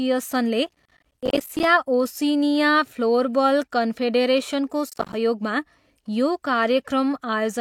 एसोसिएसनले Asia Oceania floorball कन्फेडेरेसनको सहयोगमा यो कार्यक्रम आयोजना